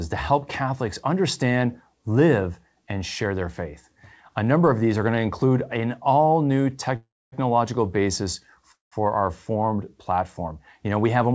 to help Catholics understand, live, and share their faith. A number of these are going to include an all new technological basis for our formed platform. You know, we have